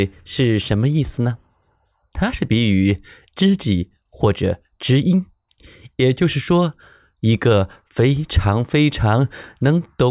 是什么意思呢？它是比喻知己或者知音，也就是说，一个非常非常能